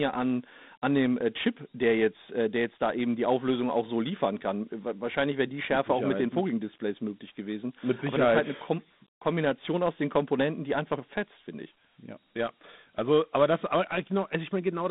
an, an dem äh, Chip, der jetzt, äh, der jetzt da eben die Auflösung auch so liefern kann. Wahrscheinlich wäre die Schärfe auch mit den vorigen Displays möglich gewesen. Mit Sicherheit. Aber das ist halt eine, kom Kombination aus den Komponenten, die einfach fetzt, finde ich. Ja, ja. Also, aber das, aber genau, also ich meine genau